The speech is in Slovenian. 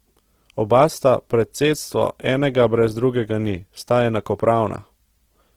Oba sta predsedstvo, enega brez drugega ni, sta enakopravna.